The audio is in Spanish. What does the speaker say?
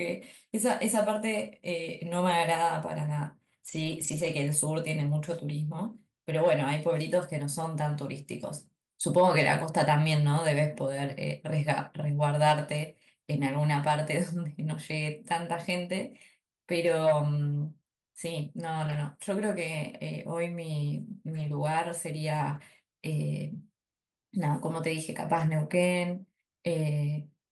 que esa, esa parte eh, no me agrada para nada. Sí, sí sé que el sur tiene mucho turismo, pero bueno, hay pueblitos que no son tan turísticos. Supongo que la costa también, ¿no? Debes poder eh, resga- resguardarte en alguna parte donde no llegue tanta gente. Pero, mm, Sí, no, no, no. Yo creo que eh, hoy mi, mi lugar sería, eh, nada, como te dije, capaz Neuquén, eh,